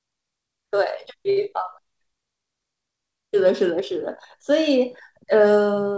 对，是的，是的，是的，所以呃，